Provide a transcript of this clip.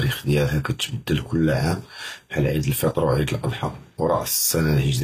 דִּיָלְהוּם קִתְתְבַּדֵּל קֻל עָאם בְּחַ'לָל עִיד לְפִיטְר, עִיד לְאַדְחָא וְרֹאס סָנָה הַהִיגְ'רִיָּה